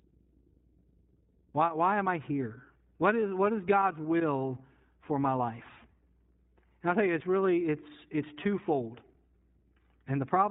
Why, why am I here? What is, what is God's will for my life? And I'll tell you, it's really, it's, it's twofold. And the problem